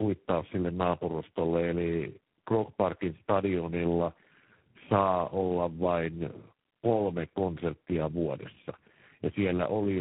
kuittaus sille naapurustolle, eli Croke Parkin stadionilla saa olla vain kolme konserttia vuodessa. Ja siellä oli